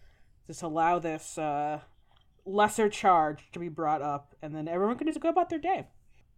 just allow this uh, lesser charge to be brought up, and then everyone can just go about their day.